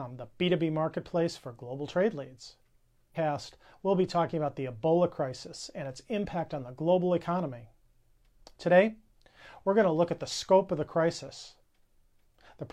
the B2B marketplace for global trade leads. Webcast, we'll be talking about the Ebola crisis and its impact on the global economy. Today, we're going to look at the scope of the crisis. The